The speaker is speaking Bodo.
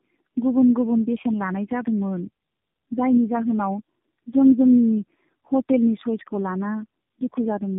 गुबुन गुबुन बेसेन लानाय जादोंमोन, जायनि जाहोनाव जों जोंनि ह'टेलनि सइसखौ लाना दुखु जादोंमोन।